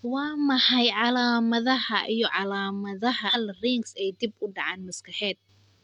Waa maxay calaamadaha iyo calaamadaha Hall Riggs ee dib u dhac maskaxeed?